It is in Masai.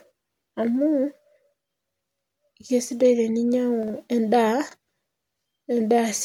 amu kisidai teninyiang'u endaa endaa